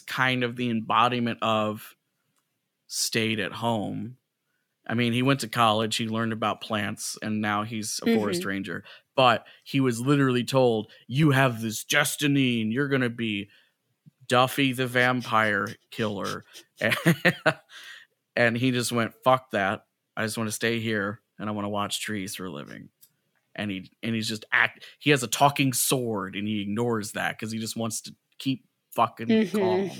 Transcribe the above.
kind of the embodiment of stayed at home. I mean, he went to college, he learned about plants, and now he's a mm-hmm. forest ranger. But he was literally told, "You have this destiny, and you're going to be Duffy the vampire killer." and he just went, "Fuck that! I just want to stay here." and I want to watch trees for a living. And he and he's just act. He has a talking sword, and he ignores that because he just wants to keep fucking mm-hmm. calm